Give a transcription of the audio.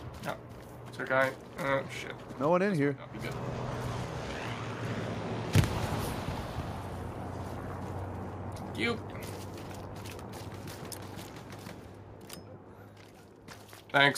Oh, it's a guy. Oh shit. No one in here. Be good. You Thanks.